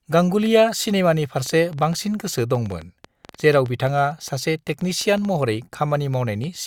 गांगुलीआ सिनेमानि फारसे बांसिन गोसो दंमोन, जेराव बिथाङा सासे टेकनिसियान महरै खामानि मावनायनि